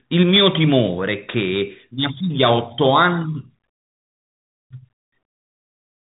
il mio timore è che mia figlia ha otto anni...